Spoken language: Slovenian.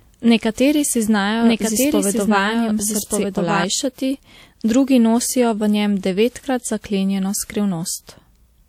Nekateri si znajo z izpovedovanjem srce olajšati, drugi nosijo v njem devetkrat zaklenjeno skrivnost.